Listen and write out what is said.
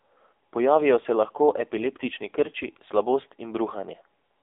Pojavijo se lahko epileptični krči, slabost in bruhanje.